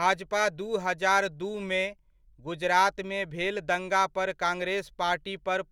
भाजपा दू हजार दूमे, गुजरातमे भेल दंगापर कांग्रेस पार्टीपर